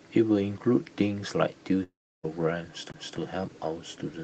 IT will include things like tuition programmes to help our students